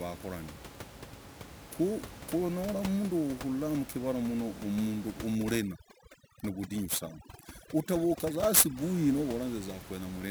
hurakoroh ndii ku unyolah mnduu noo huilah mikvah humhoo ku nimlindina nivudinguu sanaa uravukaa asubui novol ninyakuzia kulolah